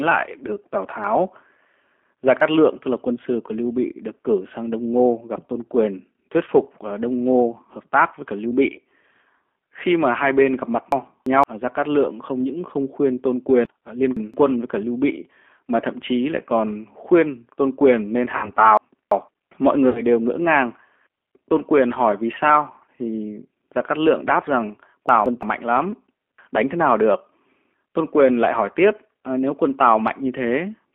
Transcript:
lại được tào tháo Gia Cát Lượng, tức là quân sư của Lưu Bị, được cử sang Đông Ngô gặp Tôn Quyền, thuyết phục Đông Ngô hợp tác với cả Lưu Bị. Khi mà hai bên gặp mặt nhau, à, Gia Cát Lượng không những không khuyên Tôn Quyền à, liên quân với cả Lưu Bị, mà thậm chí lại còn khuyên Tôn Quyền nên hàng Tào. Mọi người đều ngỡ ngàng. Tôn Quyền hỏi vì sao, thì Gia Cát Lượng đáp rằng quân Tào mạnh lắm, đánh thế nào được. Tôn Quyền lại hỏi tiếp, à, nếu quân Tào mạnh như thế